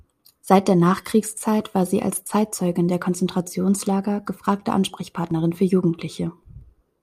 Seit der Nachkriegszeit war sie als Zeitzeugin der Konzentrationslager gefragte Ansprechpartnerin für Jugendliche.